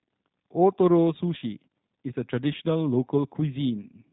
Ootoro Sushi is a traditional local cuisine